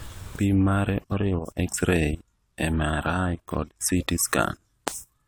Pim mare oriwo X rays, MRI kod CT scan